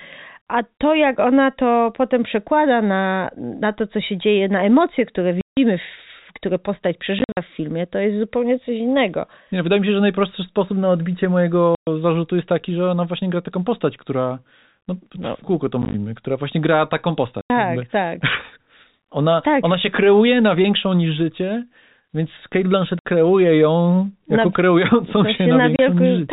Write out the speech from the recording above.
A to, jak ona to potem przekłada na, na to, co się dzieje, na emocje, które widzimy w które postać przeżywa w filmie, to jest zupełnie coś innego. Nie, no, wydaje mi się, że najprostszy sposób na odbicie mojego zarzutu jest taki, że ona właśnie gra taką postać, która no, no. w kółko to mówimy, która właśnie gra taką postać. Tak, jakby. tak. ona, tak. ona się kreuje na większą niż życie, więc Kate Blanchett kreuje ją jako na, kreującą się, się na, na wielkość.